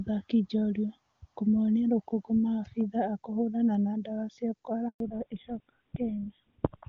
Mũthaki njorua kũmonia rũkũngũmaabithaa a kũhũrana na ndawa cia kwarahũra icoka Kenya.